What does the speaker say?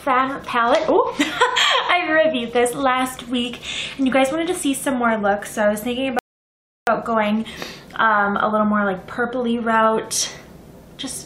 Femme palette. Oh, I reviewed this last week and you guys wanted to see some more looks so I was thinking about going um, a little more like purpley route just